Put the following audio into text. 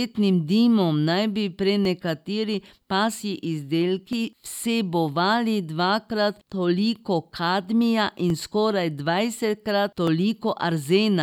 dimom naj bi prenekateri pasji izdelki vsebovali dvakrat toliko kadmija in skoraj dvajsetkrat toliko arzena.